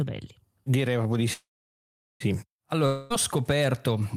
belli. Direi proprio di sì. Allora, ho scoperto,